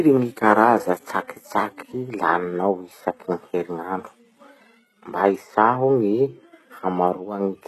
gny karaza tsakitsaky laninao isankerinandro? Mba isaho ny hamaroany